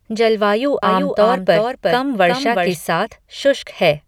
जलवायु आम तौर पर कम वर्षा के साथ शुष्क है।